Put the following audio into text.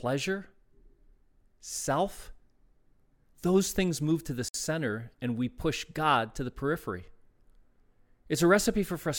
pleasure, self. Those things move to the center and we push God to the periphery. It's a recipe for